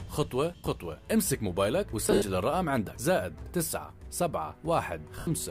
خطوة بخطوة امسك موبايلك وسجل الرقم عندك زائد 9 7 1 5